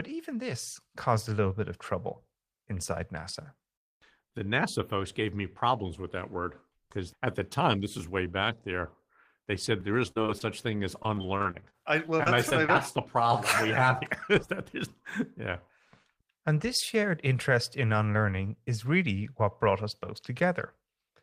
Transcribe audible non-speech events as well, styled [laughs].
even this caused a little bit of trouble inside NASA. The NASA folks gave me problems with that word because at the time, this is way back there, they said there is no such thing as unlearning. I, well, and I said I that's the problem we have here. [laughs] is yeah. And this shared interest in unlearning is really what brought us both together.